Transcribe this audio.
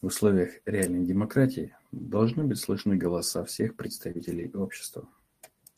В условиях реальной демократии должны быть слышны голоса всех представителей общества.